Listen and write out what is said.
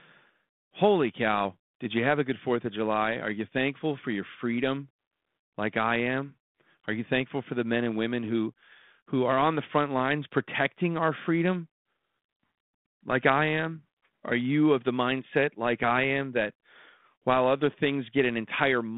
Holy cow. Did you have a good 4th of July? Are you thankful for your freedom like I am? Are you thankful for the men and women who, who are on the front lines protecting our freedom like I am? Are you of the mindset like I am that while other things get an entire